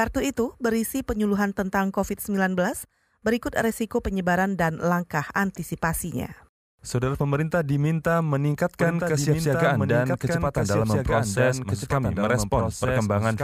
Kartu itu berisi penyuluhan tentang COVID-19 Berikut resiko penyebaran dan langkah antisipasinya. Saudara pemerintah diminta meningkatkan kesiapsiagaan dan kecepatan dalam memproses, maksud kami, merespons perkembangan